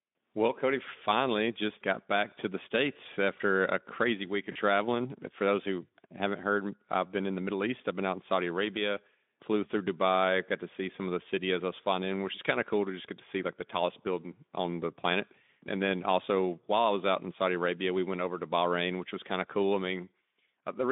Well, Cody finally just got back to the States after a crazy week of traveling. For those who haven't heard, I've been in the Middle East, I've been out in Saudi Arabia, flew through Dubai, got to see some of the city as I was flying in, which is kind of cool to just get to see like the tallest building on the planet. And then also while I was out in Saudi Arabia, we went over to Bahrain, which was kind of cool. I mean, uh, the